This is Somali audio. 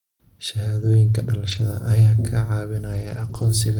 Shahaadooyinka dhalashada ayaa kaa caawinaya aqoonsiga.